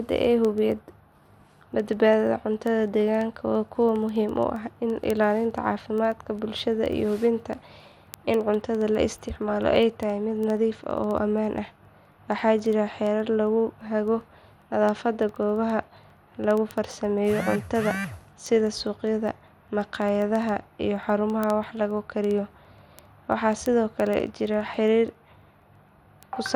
ee hubiya badbaadada cuntada deegaanka waa kuwo muhiim u ah ilaalinta caafimaadka bulshada iyo hubinta in cuntada la isticmaalo ay tahay mid nadiif ah oo ammaan ah. Waxaa jira xeerar lagu hago nadaafadda goobaha lagu farsameeyo cuntada sida suuqyada, makhaayadaha iyo xarumaha wax lagu kariyo. Waxaa sidoo kale jira xeerar ku